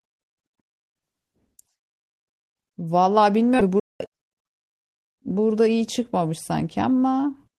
Vallahi bilmiyorum abi burada burada iyi çıkmamış sanki ama